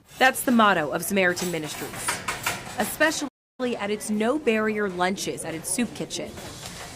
That's the motto of Samaritan Ministries, especially at its no barrier lunches at its soup kitchen,